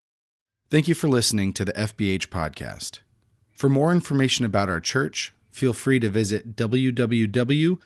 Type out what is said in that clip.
Thank you for listening to the FBH podcast. For more information about our church, feel free to visit